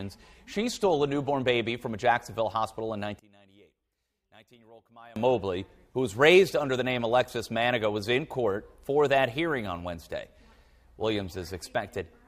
she stole a newborn baby from a Jacksonville hospital in 1998. 19 year old Kamiyah Mobley, who was raised under the name Alexis Manigo, was in court for that hearing on Wednesday. Williams is expected